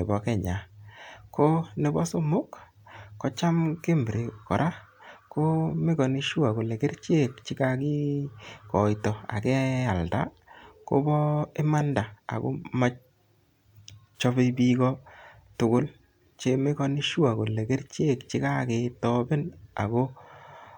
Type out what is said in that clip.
nebo Kenya ko nebo somok ko cham KEMRI kora komekani sure kole kerchek che chekakikoito akealda kopo imanda akomachapei piko tukuul chemakani sure kole kerchek chekaketopen ako